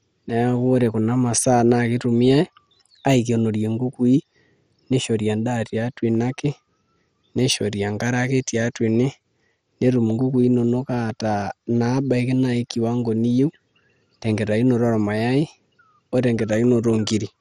neeku ore kuna masaa naa kitumiai aikenorie nkukui nishori endaa tiatua tene ake nishori enkare ake tiatua ene netum nkukui inonok aata inaabaiki kiwango niyieu tenkitayunoto ormayai o tenkitayunoto oonkiri.